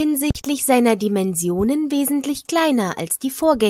hinsichtlich seiner Dimensionen wesentlich kleiner als die